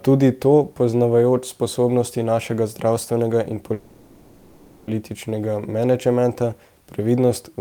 tudi tu, poznavajoč sposobnosti našega zdravstvenega in političnega menedžmenta, previdnost